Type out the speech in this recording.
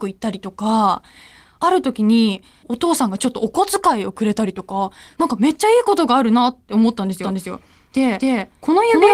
くいったりとかある時にお父さんがちょっとお小遣いをくれたりとかなんかめっちゃいいことがあるなって思ったんですよ。でこの指輪もし